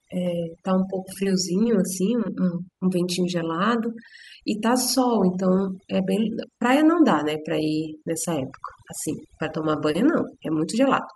É, tá um pouco friozinho, assim, um, um- um ventinho gelado, e tá sol, então é bem. Praia não dá, né, para ir nessa época, assim, para tomar banho não, é muito gelado.